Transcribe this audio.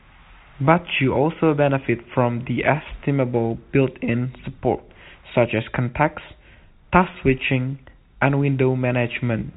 But you also benefit from the estimable built-in support such as contexts, task switching, and window management.